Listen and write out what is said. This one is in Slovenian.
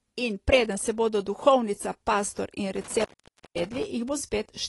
In preden se bodo duhovnica, pastor in jih bo spet